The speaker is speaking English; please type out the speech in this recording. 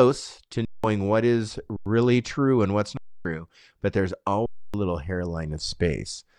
close to knowing what is really true and what's true, but there's always little hairline of space